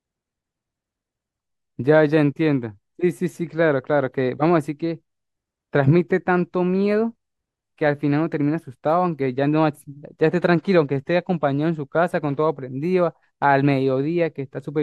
ya, ya entiendo. Sí, sí, sí, claro, claro, que vamos a decir que transmite tanto miedo que al final uno termina asustado, aunque ya no, as- ya esté tranquilo, aunque esté acompañado en su casa con todo prendido, al mediodía que está súper